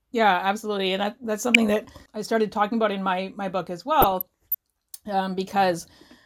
Yeah, absolutely. And that, that's something that I started talking about in my, my book as well, um, because